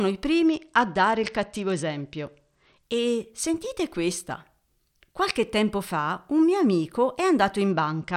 i primi a dare il cattivo esempio. E sentite questa. Qualche tempo fa un mio amico è andato in banca